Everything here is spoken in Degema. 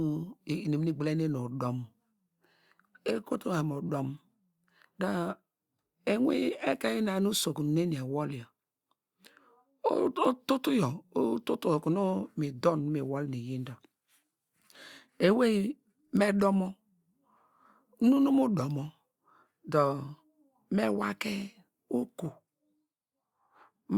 nu inum nu igbulanen nu udum, ekotu ma mu udom dor iwin ekein na usokun nu eni ewol yor, ututu yor ututu okunu nu donw nu mi wol miyin dor ewey nu domo, nu nu mu domo dor me wa ke oku